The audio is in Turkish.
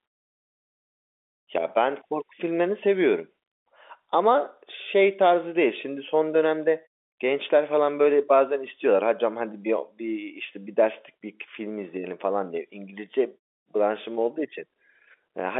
Ya ben korku filmlerini seviyorum. Ama şey tarzı değil. Şimdi son dönemde gençler falan böyle bazen istiyorlar. Hocam hadi bir, bir işte bir derslik bir film izleyelim falan diye. İngilizce branşım olduğu için. e, hadi